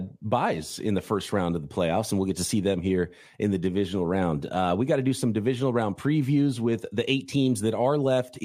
buys in the first round of the playoffs. And we'll get to see them here in the divisional round. Uh, we got to do some divisional round previews with the eight teams that are left